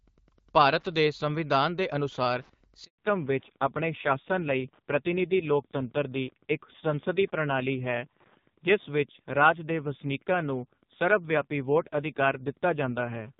ਭਾਰਤ ਦੇ ਸੰਵਿਧਾਨ ਦੇ ਅਨੁਸਾਰ, ਸਿੱਕਮ ਵਿੱਚ ਆਪਣੇ ਸ਼ਾਸਨ ਲਈ ਪ੍ਰਤੀਨਿਧੀ ਲੋਕਤੰਤਰ ਦੀ ਇੱਕ ਸੰਸਦੀ ਪ੍ਰਣਾਲੀ ਹੈ ਜਿਸ ਵਿੱਚ ਰਾਜ ਦੇ ਵਸਨੀਕਾਂ ਨੂੰ ਸਰਬਵਿਆਪੀ ਵੋਟ ਅਧਿਕਾਰ ਦਿੱਤਾ ਜਾਂਦਾ ਹੈ।